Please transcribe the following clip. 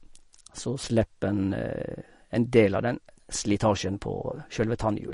Så slipper en en del av den slitasjen på sjølve tannhjula.